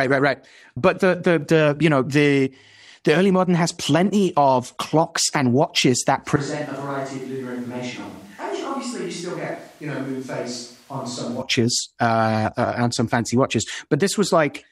right, right. But the the the you know the the early modern has plenty of clocks and watches that present a variety of lunar information on them. And then obviously you still get, you know, moon phase on some watches uh, uh, and some fancy watches. But this was like,